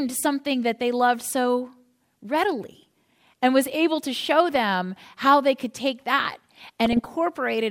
something that they loved so readily and was able to show them how they could take that and incorporate it